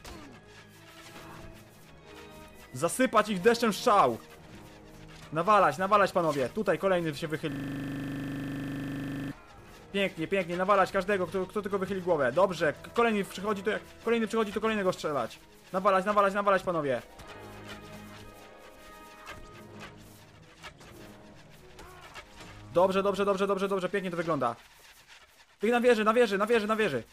Zasypać ich deszczem strzał! Nawalać, nawalać panowie, tutaj kolejny się wychylił. Pięknie, pięknie, nawalać każdego, kto, kto tylko wychyli głowę. Dobrze, kolejny przychodzi, to jak kolejny przychodzi, to kolejnego strzelać. Nawalać, nawalać, nawalać, panowie. Dobrze, dobrze, dobrze, dobrze, dobrze. Pięknie to wygląda. Tych na wieży, na wieży, na wieży, na wieży.